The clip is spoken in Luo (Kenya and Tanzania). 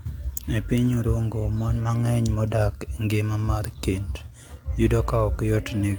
E piny Orongo, mon mang'eny modak e ngima mar kend yudo ka ok yotnegi